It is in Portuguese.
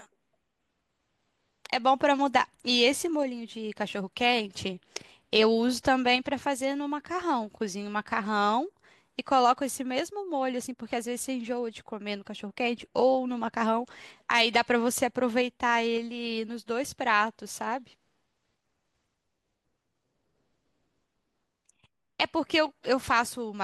é bom para mudar. E esse molhinho de cachorro quente Eu uso também para fazer no macarrão. Cozinho o macarrão e coloco esse mesmo molho, assim, porque às vezes você enjoa de comer no cachorro-quente ou no macarrão. Aí dá para você aproveitar ele nos dois pratos, sabe? É porque eu, eu faço o